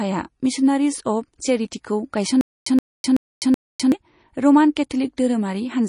missionaries of चेरिटीखौ गायसनदोंमोन, र'मान Catholic धोरोमारि हानजा,